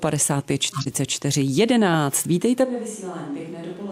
155 44 11. Vítejte ve vysílání. Pěkné dopoledne.